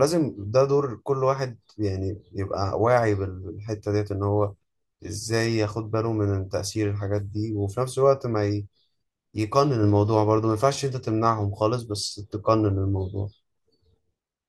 ولازم ده دور كل واحد يعني يبقى واعي بال- بالحته ديت ان هو ازاي ياخد باله من تأثير الحاجات دي وفي نفس الوقت ما ي- يقنن الموضوع برضه ما ينفعش انت تمنعهم خالص بس تقنن الموضوع